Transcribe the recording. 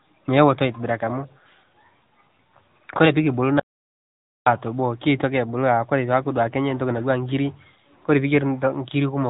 meeto aitibiraki amu kore pee kibulu endaa teboo kitoki aabulu naa ore peeku duake enyai entoki aaku aa inkirik, kore piiyer inkirik kumok